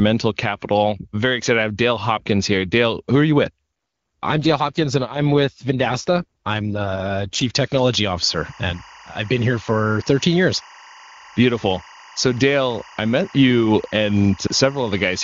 Mental Capital. Very excited. I have Dale Hopkins here. Dale, who are you with? I'm Dale Hopkins and I'm with Vendasta. I'm the Chief Technology Officer and I've been here for 13 years. Beautiful. So, Dale, I met you and several of the guys